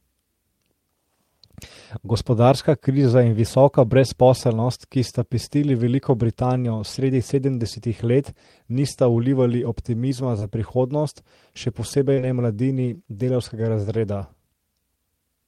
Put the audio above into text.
Gospodarska kriza in visoka brezposelnost, ki sta pestili Veliko Britanijo sredi sedemdesetih let, nista vlivali optimizma za prihodnost, še posebej ne mladini delavskega razreda.